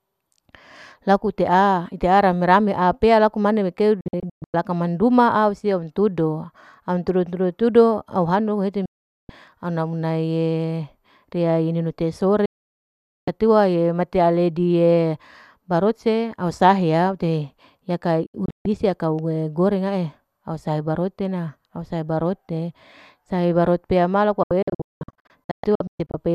laku ite'a, itera rame-rame apea laku manduma au mantudu, auntudo tudo tudo, au hanu hete ana una ye riya ninu te sore'o, tatiwa mati'e aledi'e barot se au sahe ya'ate yaka, uri disi yakau goreng ha'e, au sahe barot e'ena, au sahe barot'e, sahe barot pea ma laku auew wa, tatiwa mase pape